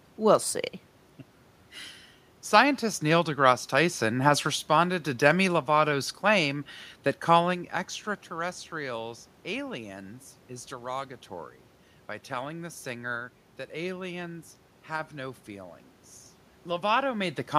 we'll see. Scientist Neil deGrasse Tyson has responded to Demi Lovato's claim that calling extraterrestrials aliens is derogatory by telling the singer that aliens have no feelings. Lovato made the